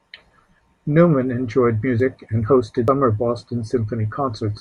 Newman enjoyed music and hosted summer Boston Symphony concerts